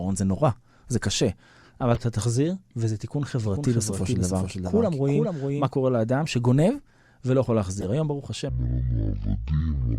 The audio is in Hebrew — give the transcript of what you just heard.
זה נורא, זה קשה. אבל אתה תחזיר, וזה תיקון חברתי בסופו של דבר, כי כולם רואים מה קורה לאדם שגונב ולא יכול להחזיר. היום, ברוך השם, אין לנו עבדים,